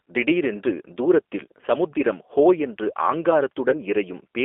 திடீரென்று தூரத்தில் சமுத்திரம் ஹோ என்று ஆங்காரத்துடன் இரையும்